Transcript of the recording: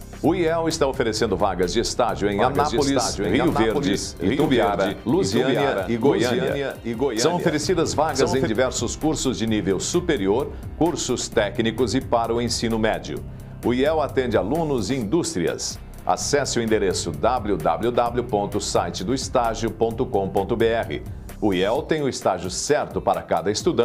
O IEL está oferecendo vagas de estágio em Anápolis, Rio Verde, Itumbiara, Lusiânia e Goiânia. São oferecidas vagas em diversos cursos de nível superior, cursos técnicos e para o ensino médio. O IEL atende alunos e indústrias. Acesse o endereço www.sitedoestagio.com.br. O IEL tem o estágio certo para cada estudante